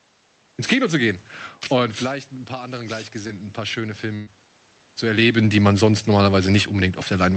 ins Kino zu gehen und vielleicht mit ein paar anderen Gleichgesinnten ein paar schöne Filme zu erleben, die man sonst normalerweise nicht unbedingt auf der Leinwand